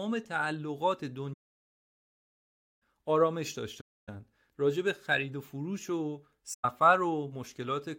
تعلقات دنیایی آرامش داشته باشن راجع به خرید و فروش و سفر و مشکلات